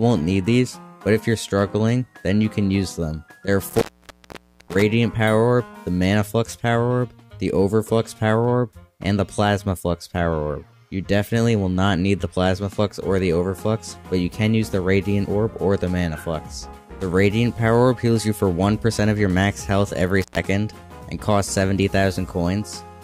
won't need these, but if you're struggling, then you can use them. There are Radiant Power Orb, the Mana Flux Power Orb, the Overflux Power Orb, and the Plasma Flux Power Orb. You definitely will not need the Plasma Flux or the Overflux, but you can use the Radiant Orb or the Mana Flux. The Radiant Power Orb heals you for 1% of your max health every second and costs 70,000 coins,